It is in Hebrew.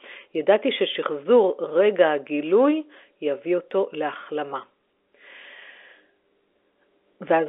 ידעתי ששחזור רגע הגילוי יביא אותו להחלמה. ואז